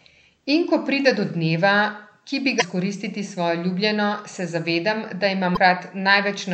In ko pride do dneva, ki bi izkoristiti s svojo ljubljeno, se zavedam, da imam takrat največ